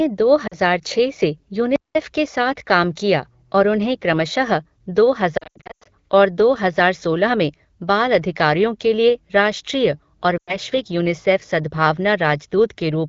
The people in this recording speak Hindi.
दो हजार छः से यूनिसेफ के साथ काम किया और उन्हें क्रमशः दो हजार दस और दो हजार सोलह में बाल अधिकारों के लिए राष्ट्रीय और वैश्विक यूनिसेफ सद्भावना राजदूत के रूप